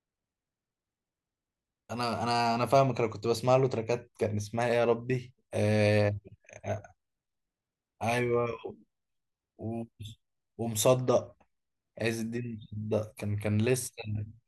انا انا انا فاهمك انا كنت بسمع له تراكات كان اسمها ايه يا ربي آه آه، ايوه و- ومصدق عز الدين مصدق كان كان لسه